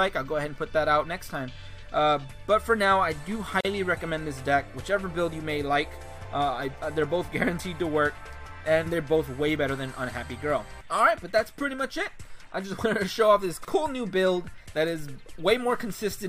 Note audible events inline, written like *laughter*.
like, I'll go ahead and put that out next time. Uh, but for now, I do highly recommend this deck, whichever build you may like. Uh, I, uh, they're both *laughs* guaranteed to work, and they're both way better than Unhappy Girl. Alright, but that's pretty much it. I just *laughs* wanted to show off this cool new build that is way more consistent